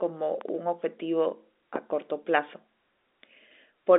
como un objetivo a corto plazo,